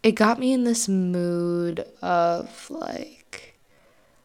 it got me in this mood of like,